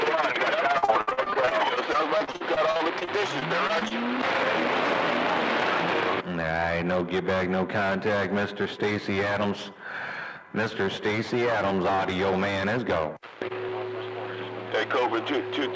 like you got all the conditions there, aren't you? Nah, no give back, no contact, Mr. Stacy Adams. Mr. Stacy Adams, audio man, let's go. Hey, Cobra 2000